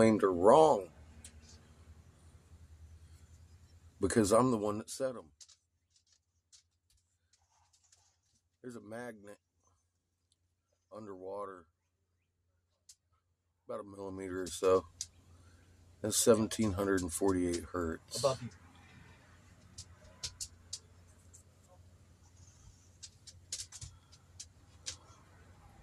claimed are wrong because I'm the one that said them. There's a magnet underwater about a millimeter or so. That's 1748 hertz. Above you.